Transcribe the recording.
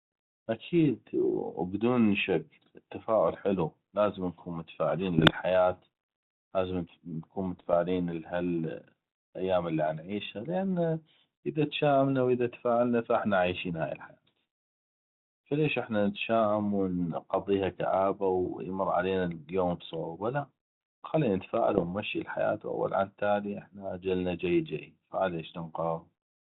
اكيد وبدون شك التفاؤل حلو لازم نكون متفائلين للحياة لازم نكون متفائلين لهالايام اللي عنعيشه لان اذا تشاءمنا واذا تفائلنا ف احنا عيشين هاي الحياة ف ليش احنا نتشاءم ونقضيها كاابه ويمر علينا اليوم بصعوبه لا خلي نتفاءل ونمشي الحياة أول عن تالي اجلنا جي جي ف عليش ننقهغ